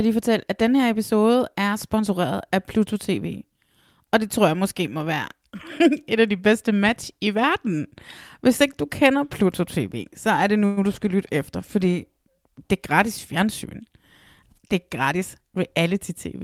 lige fortælle, at den her episode er sponsoreret af Pluto TV. Og det tror jeg måske må være et af de bedste match i verden. Hvis ikke du kender Pluto TV, så er det nu, du skal lytte efter, fordi det er gratis fjernsyn. Det er gratis reality-tv.